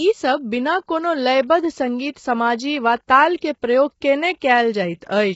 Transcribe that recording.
ईसब बिना कोनो लयबद्ध सङ्गीत समाजी वा ताल के प्रयोग कयने कयल जाइत अछि।